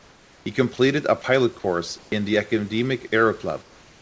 he completed a pilot course in the Academic Aeroclub.